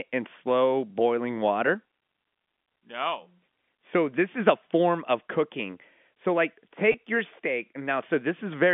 in slow boiling water? No. So this is a form of cooking. So like take your steak now so this is very